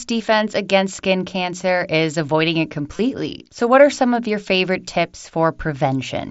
defense against skin cancer is avoiding it completely. So, what are some of your favorite tips for prevention?